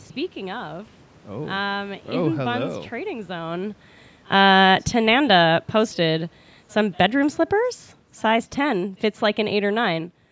Speaking of, oh, um, oh, in oh, Bun's trading zone, uh, Tananda posted some bedroom slippers, size 10, fits like an 8 or 9.